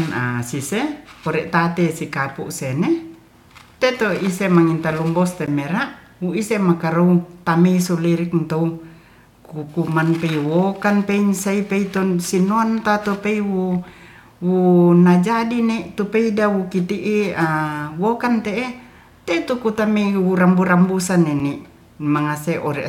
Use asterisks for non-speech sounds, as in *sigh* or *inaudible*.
a *noise* sise ore'tati sikapu senne *noise* tetoi ise' mangintalumboste mera' wuisemakaru tami'sulirik ntou *noise* ku'kuman piwokanpinsei peiton sinontato peiwu wunajadine tupeida wukiti'i a wokan te'e tetukotameiwurambu-rambu san nene' mangase